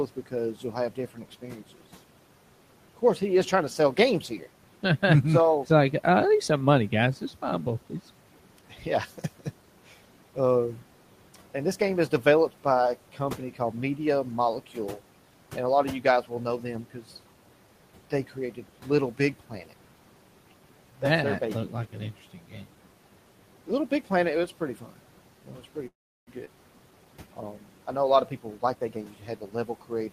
because you'll have different experiences. Of course, he is trying to sell games here. so it's like, I need some money, guys. Just buy them both, please. Yeah. uh, and this game is developed by a company called Media Molecule, and a lot of you guys will know them because they created Little Big Planet. That's that their baby. looked like an interesting game. Little Big Planet, it was pretty fun. It was pretty good. Um, I know a lot of people like that game. You had the level creators